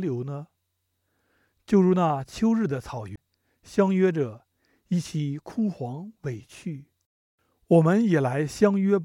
流呢？就如那秋日的草原，相约着一起枯黄委屈。我们也来相约